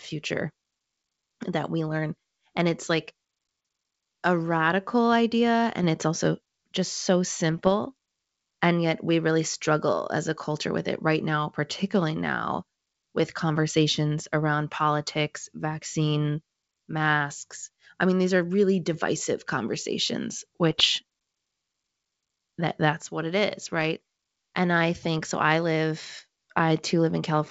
future that we learn. And it's like a radical idea and it's also just so simple. And yet we really struggle as a culture with it right now, particularly now with conversations around politics, vaccine, masks. I mean, these are really divisive conversations, which that that's what it is, right? And I think so I live I too live in California.